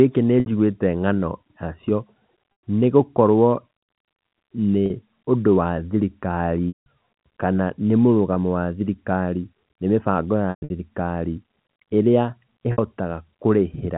gĩkĩ nĩ njĩgũĩte ng'ano yacio, nĩgũkorwo nĩ ũndũ wa thirikari, kana nĩ mũrũgamo wa thirikari, nĩ mĩbango ya thirikari, ĩrĩa ĩhotaga kũrĩhĩra